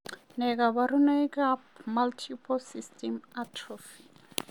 Nee kabarunoikab Multiple System atrophy?